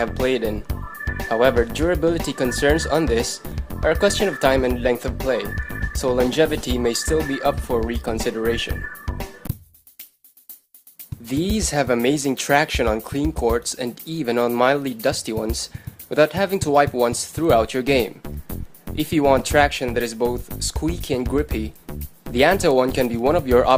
have played in. However, durability concerns on this are a question of time and length of play, so longevity may still be up for reconsideration. These have amazing traction on clean courts and even on mildly dusty ones without having to wipe once throughout your game. If you want traction that is both squeaky and grippy, the Anta one can be one of your